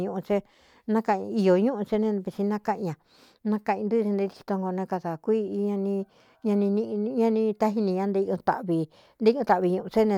ñuꞌu sé nákaꞌin iō ñúꞌu sen ne vi si nakaꞌin ña nákaꞌin ntɨ́dɨn nteé tsiton ngo né kadā kui ña ni tái ni ñá nenté kɨɨn taꞌvi ñuꞌū sén ne